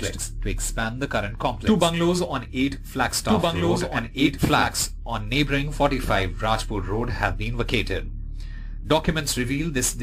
to expand the current complex. Two bungalows on 8 Flagstaff Road and 8 flats on neighbouring 45 Rajpur Road have been vacated. Documents reveal this